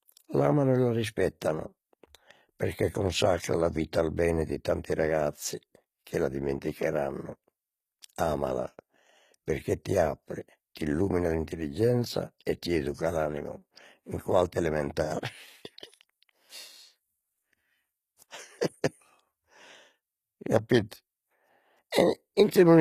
l'amano e la rispettano perché consacra la vita al bene di tanti ragazzi che la dimenticheranno, amala perché ti apre, t'illumina l'intelligenza e ti educa l'anima in quarta elementare capito. Intremus